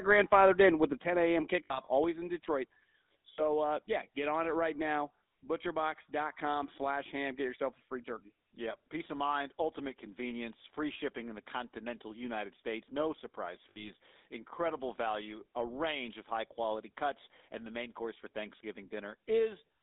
grandfathered in with the 10 a.m. kickoff, always in Detroit. So uh, yeah, get on it right now. Butcherbox.com slash ham. Get yourself a free turkey. Yeah, peace of mind, ultimate convenience, free shipping in the continental United States, no surprise fees, incredible value, a range of high quality cuts, and the main course for Thanksgiving dinner is